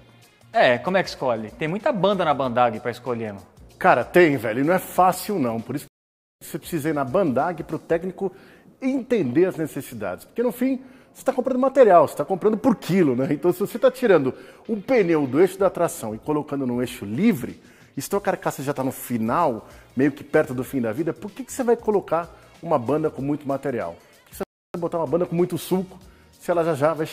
É, como é que escolhe? Tem muita banda na Bandag para escolher, mano. Cara, tem, velho, e não é fácil não. Por isso que você precisa ir na Bandag pro técnico entender as necessidades. Porque no fim, você está comprando material, você está comprando por quilo, né? Então, se você está tirando um pneu do eixo da tração e colocando no eixo livre, e se tua carcaça já está no final, meio que perto do fim da vida, por que, que você vai colocar uma banda com muito material? Por que você vai botar uma banda com muito suco se ela já já vai